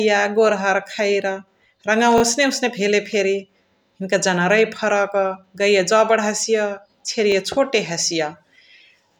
कारीया, गोरहर्, खैर । रङवा ओसने ओसने भेले फेरी हिनका जनावररै फरक, गैया जबड हसिय, छेरिया छोटे हसिय ।